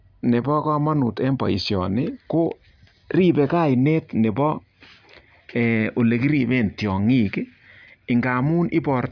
nebo komanut eng boishoni ko ribei kanet nebo olekiribe tiong'ik ngamun ibortoi